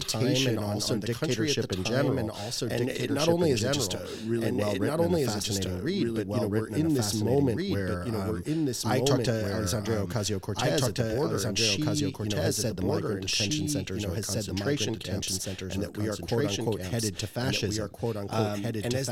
meditation on on the country at the time and also dictatorship in general. And it, not only is it just a really well written and a fascinating read, but you know, we're in this moment where. Um, I talked to Alexandria Ocasio Cortez at the border, and she, you know, has said the migrant detention centers are concentration camps, and that we are quote unquote headed to